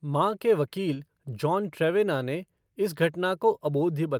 माँ के वकील, जॉन ट्रेवेना ने इस घटना को अबोध्य